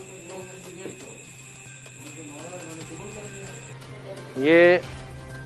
ये